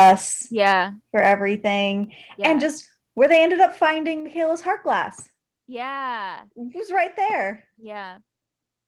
bus. Yeah. For everything. Yeah. And just where they ended up finding Mykaela's heart glass. Yeah. It was right there. Yeah.